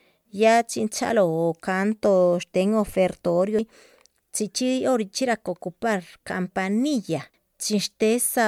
Ya chin chalóho canto shtéhen ofertoriochxi chxí chxí hor yihchxí rahca ocupar campanilla chin shtéhedzabah